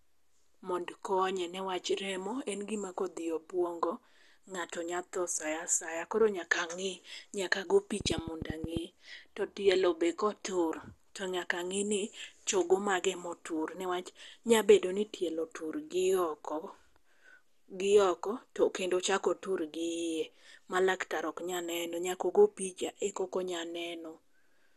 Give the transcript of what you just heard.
mond konye. Newach remo en gima kodhiye obwongo, ng'ato nya tho sa asaya. Koro nyaka ng'i, nyaka go picha mondo ang'i. To tielo be kotur, to nyaka ng'i ni chogo mage motur. Newach nya bedo ni tielo otur gi oko, gioko to kendo ochakotur gi iye. Ma laktar ok nya neno, nyakogo picha ekoko nya neno.